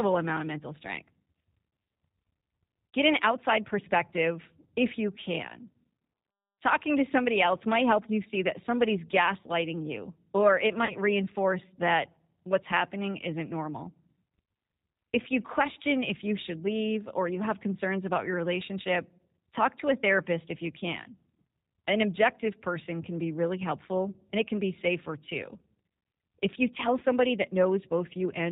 amount of mental strength. Get an outside perspective if you can. Talking to somebody else might help you see that somebody's gaslighting you or it might reinforce that what's happening isn't normal. If you question if you should leave or you have concerns about your relationship, talk to a therapist if you can. An objective person can be really helpful and it can be safer too. If you tell somebody that knows both you and